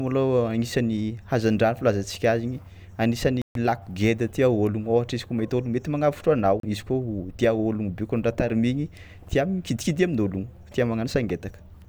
malôha agnisan'ny hazan-drano filazantsika azy igny, anisan'ny lako geda tia ôlogno ôhatra izy kôa mahita ôlo mety mangnavotro anao, izy kôa a tia ôlogno mibioka ny raha tariminy, tia mikidikidy amin'ôlogno, tia magnano saingetaka.